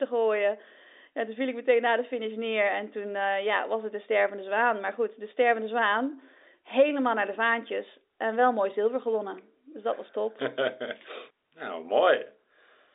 te gooien. En toen viel ik meteen na de finish neer en toen eh, ja, was het de stervende zwaan. Maar goed, de stervende zwaan helemaal naar de vaantjes en wel mooi zilver gewonnen. Dus dat was top. nou, mooi.